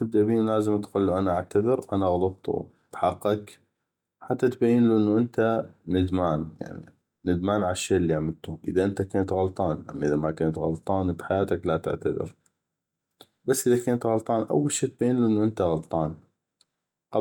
تبدأ بينو تقلو انا اعتذر أنا غلطتو بحقك حته تبينلو انو انته ندمان عالشي اللي عملتو اذا انته كنت غلطان اما اذا ما كنت غلطان بحياتك لا تعتذر بس اذا كنت غلطان أول شي تبينلو انو انته غلطان